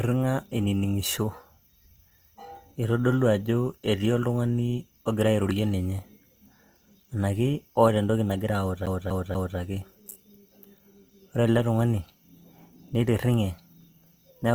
oitiringa ainingisho ,itodolu ajo etii oltungani ogira airorie ninye naki oota entoki nagira autaki . Ore ele tungani nitiringe ,